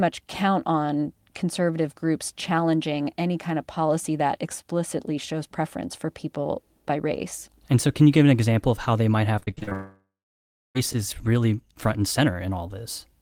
much count on conservative groups challenging any kind of policy that explicitly shows preference for people by race. And so, can you give an example of how they might have to get race is really front and center in all this